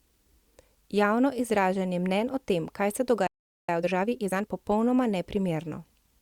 Javno izražanje mnenj o tem, kaj se dogaja v državi, je zanj popolnoma neprimerno.